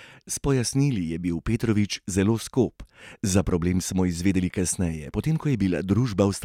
S pojasnili je bil Petrovič zelo skop: "Za problem smo izvedeli kasneje, potem ko je bila družba